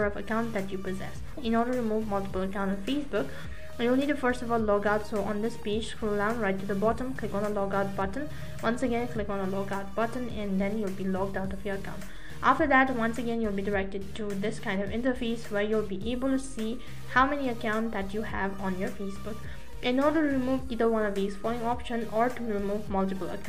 of accounts that you possess. In order to remove multiple accounts on Facebook, you'll need to first of all log out so on this page scroll down right to the bottom click on the log out button once again click on the log out button and then you'll be logged out of your account after that once again you'll be directed to this kind of interface where you'll be able to see how many accounts that you have on your facebook in order to remove either one of these following options or to remove multiple